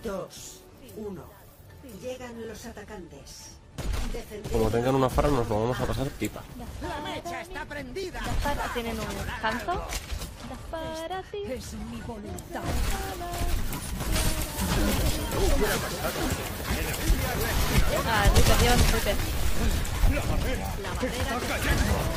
2, 1. Llegan los atacantes. Como tengan una fara nos lo vamos a pasar pipa. La mecha está prendida. Las tienen un canto. Para ti. Es mi voluntad llevan La madera.